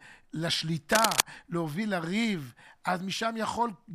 לשליטה, להוביל לריב, אז משם יכול